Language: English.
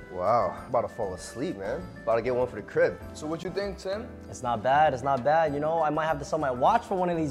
Wow, about to fall asleep, man. About to get one for the crib. So what you think, Tim? It's not bad, it's not bad. You know, I might have to sell my watch for one of these